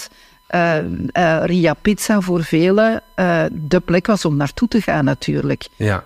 uh, Ria Pizza voor velen de plek was om naartoe te gaan natuurlijk. Ja.